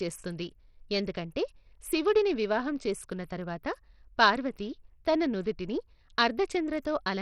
చేస్తుంది, ఎందుకంటే శివుడిని వివాహం చేసుకున్న తరువాత, పార్వతి తన నుదుటిని అర్ధచంద్రతో